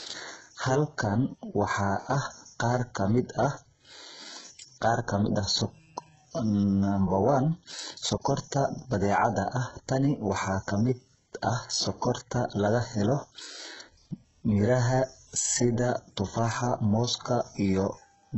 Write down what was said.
Halkan waxaa ah qaar ka mid ah: 1. Sonkorta Dabiiciga ah Tani waxaa ka mid ah sonkorta laga helo miraha sida tufaaxa, mooska, iyo